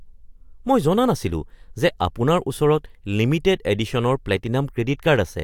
মই জনা নাছিলোঁ যে আপোনাৰ ওচৰত লিমিটেড এডিশ্যনৰ প্লেটিনাম ক্ৰেডিট কাৰ্ড আছে।